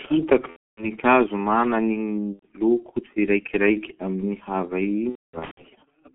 Mahita kovoninkazo mana ny loko tsiraikiraiky amin'ny hava iny va iha?